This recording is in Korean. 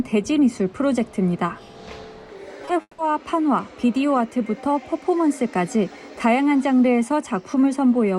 대지미술 프로젝트입니다. 회화와 판화, 비디오 아트부터 퍼포먼스까지 다양한 장르에서 작품을 선보여온